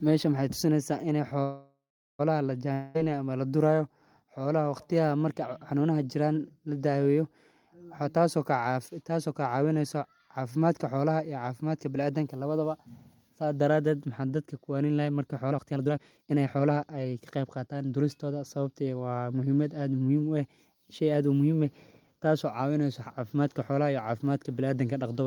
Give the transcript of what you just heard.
Meshan maxee tusi neysa in xolaha xolaha lajan jeyni hayo ama laduri hayo sas daraded maxan dadka ushegi laha marku xolaha ladurayo ka qeb gala maxaa xayele maxee cafimaad ogu jiran cafimadkodha zola lacag ayey